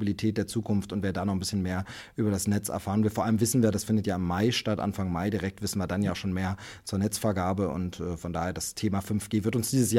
Mobilität der Zukunft und wer da noch ein bisschen mehr über das Netz erfahren wir. Vor allem wissen wir, das findet ja im Mai statt, Anfang Mai direkt wissen wir dann ja schon mehr zur Netzvergabe und äh, von daher das Thema 5G wird uns dieses